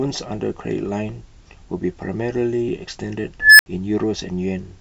loans under the credit line would be primarily extended in euros and yuan